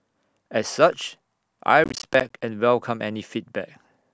as such I respect and welcome any feedback